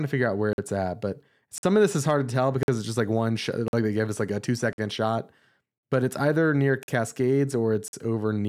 to figure out where it's at, but some of this is hard to tell because it's just like one shot, like they gave us like a two second shot, but it's either near Cascades or it's over